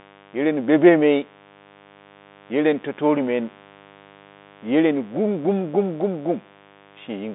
yereni be- bemai, yereni to torumen yereni, gum gum gum gum shi